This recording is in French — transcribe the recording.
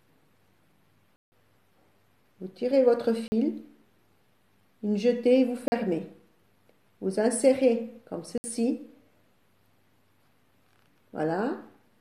Vous tirez votre fil, une jetée et vous fermez. Vous insérez comme ceci, voilà.